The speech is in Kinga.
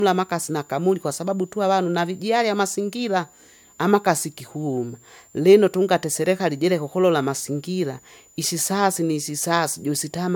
mula amakasi nakamulikwa sababu tu avanu navijalia amasingira, amakasi gikuma, lino tungate serekali jileke ukulola amasingira, isisasi nisisasi jusitama